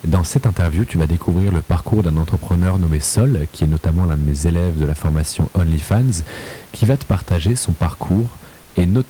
Dans cette interview, tu vas découvrir le parcours d'un entrepreneur nommé Sol, qui est notamment l'un de mes élèves de la formation OnlyFans, qui va te partager son parcours et